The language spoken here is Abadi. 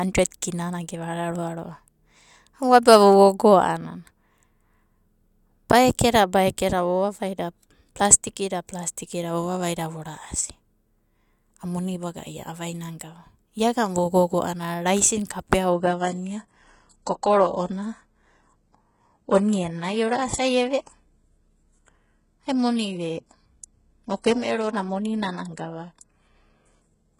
handred kina na geva raroa. Avo abia vogogo anana baikeda, baikeda vo vavaida, plastikida plastikida vo vavaia vo ra'asi. Moni baga ia'ia avainana gavanana. Ia gana vogogo ana raisi kapea ogavania, kokoro'ona, onien na ai o ra'asi e veo. Emu moni veo. Noku emu ero moninana gavaka?